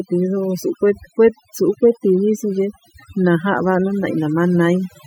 tixuu uxu kue kuexu kuetini nuye'e najan navanai nununai